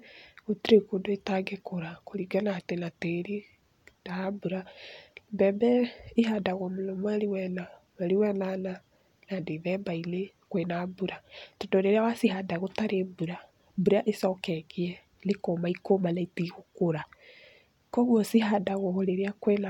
gũtirĩ kũndũ itangĩkũra kũringana atĩ na tĩri na mbura. Mbembe ihandagwo mũno mweri wa ĩna, mweri wa ĩnana na Ndithemba-inĩ kwĩna mbura. Tondũ rĩrĩa wacihanda gũtarĩ mbura, mbura ĩcoke ĩkĩe nĩ kũma ikũma itigũkũra. Kuoguo cihandagwo rĩrĩa kwĩna